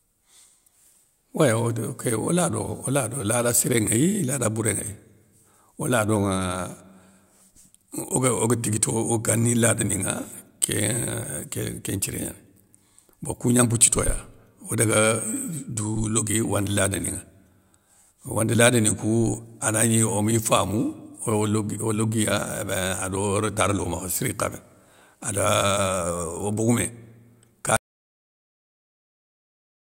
Wé odo ké o lado lada siré nŋéy, lada bouré nŋéy, olado ŋa ogue oga tiguito o gani ladaniŋa kén kén nthiré gnani. Bon kougna mbothitoya odaga dou, logui wandi ladani ŋa wandi ladanikou anagni omi famou, oro logui o loguiya ébein ado retar lo makha siri nkha méné, ada éuhhh bogoumé carrémént